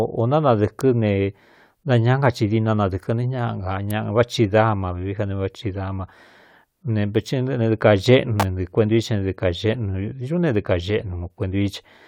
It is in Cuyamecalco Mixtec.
ō nánadɨ̄kɨ́ ne da ñaá nkaxi dina nadɨ̄kɨn ne ñá nga ñaꞌ váꞌ chi dáma vevi ja ne váꞌcsi dama nevi nꞌɨ ne dɨɨkaxéꞌnu ne nɨ kuentu i en dɨkaeꞌn ñuꞌ ne dɨkaxeꞌnu no kuentū i ce